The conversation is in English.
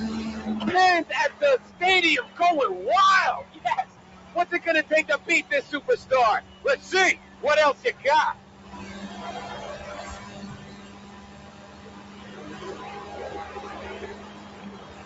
stadium going wild. Yes. What's it going to take to beat this superstar? Let's see what else you got.